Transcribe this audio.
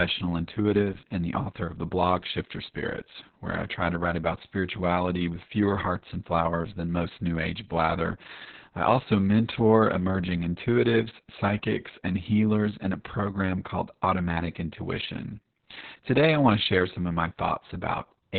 professional intuitive and the author of the blog Shift Your Spirits, where I try to write about spirituality with fewer hearts and flowers than most New Age blather. I also mentor emerging intuitives, psychics, and healers in a program called Automatic Intuition. Today, I want to share some of my thoughts about